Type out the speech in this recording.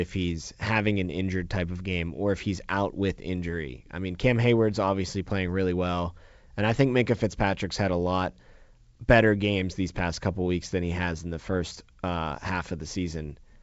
if he's having an injured type of game or if he's out with injury. I mean, Cam Heyward's obviously playing really well, and I think Minkah Fitzpatrick's had a lot – better games these past couple weeks than he has in the first uh, half of the season.